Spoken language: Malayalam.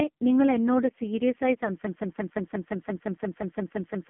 നിങ്ങൾ എന്നോട് സീരിയസായി സംസാരിച്ചപ്പോ